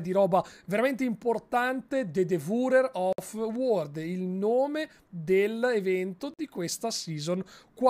di roba veramente importante, The Devourer of World, il nome dell'evento di questa season